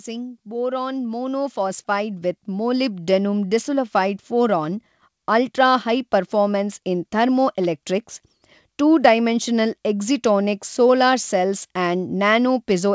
facing boron monophosphide with molybdenum disulfide for an ultrahigh performance in thermoelectrics, two dimensional excitonic solar cells and